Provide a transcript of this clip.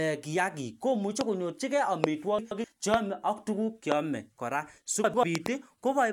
kiyakik komuchei konyorchingei omitwokik ak tuguk cheomei kora sikobit